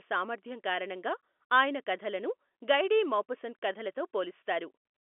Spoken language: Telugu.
సామర్థ్యం కారణంగా ఆయన కథలను గై డి మౌపస్సంట్ కథలతో పోలుస్తారు.